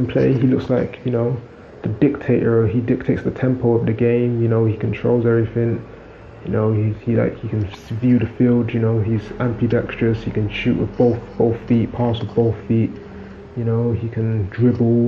play, he looks like you know the dictator. He dictates the tempo of the game. You know, he controls everything. You know, he's he like he can view the field. You know, he's ambidextrous. He can shoot with both both feet, pass with both feet. You know, he can dribble.